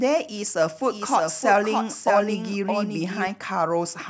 there is a food court selling Onigiri behind Caro's